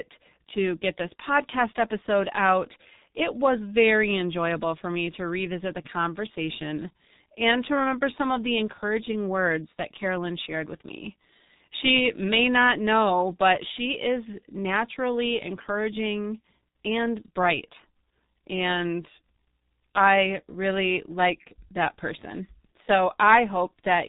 to get this podcast episode out, it was very enjoyable for me to revisit the conversation and to remember some of the encouraging words that Kerelyn shared with me. She may not know, but she is naturally encouraging and bright. And I really like that person. So I hope that